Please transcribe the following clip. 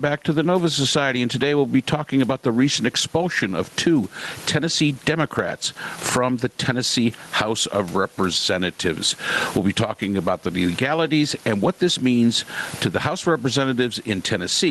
back to the Nova Society, and today we'll be talking about the recent expulsion of two Tennessee Democrats from the Tennessee House of Representatives. We'll be talking about the legalities and what this means to the House Representatives in Tennessee